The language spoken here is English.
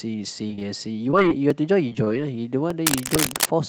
i see I see you want you have to join you join lah you don't want then you don't force